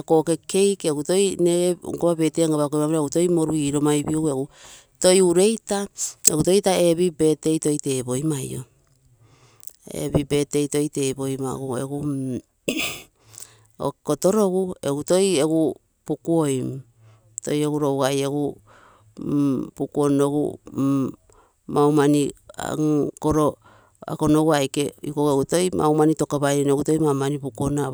Ako oke cake, nege nkomma birthday an, apakoimamara toi egu moru iromaigu egu toi ureita, egu toi taa happy birthday toi tepoimai, o happy birthday toi tepoima gu, egu mm kotorogu egu toi mm pukuoim, toi egu rougai egu pukuonno maumani koro akonogu aike ikogo toi maumani tokapaine, maumani pukuonno